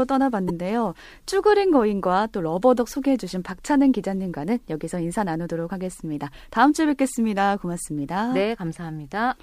떠나봤는데요. 쭈그린 거인과 또 러버덕 소개해주신 박찬은 기자님과는 여기서 인사 나누도록 하겠습니다. 다음 주에 뵙겠습니다. 고맙습니다. 네, 감사합니다.